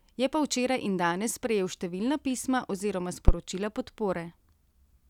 Je pa včeraj in danes prejel številna pisma oziroma sporočila podpore.